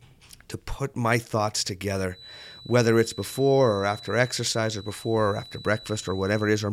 to put my thoughts together, whether it's before or after exercise or before or after breakfast or whatever it is, or